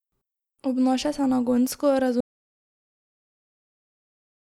Obnaša se nagonsko, razumski